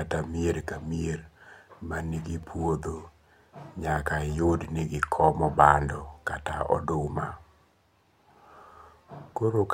kata mier ka mier man nigi puodho nyaka iyud ni gikomo bando kata oduma. Koro